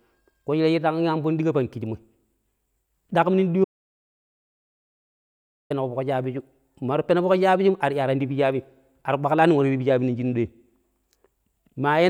ƙushira shita ambon ɗiƙa pang kijimoi. Daƙam nong ɗiyo penuƙo foƙ shaabiju, mara peno foƙ shaabijum ar iya waraani ti pi shaabijum, ar kpaklaani nwari ti pi shaabi shinu ɗoim. Maa yeena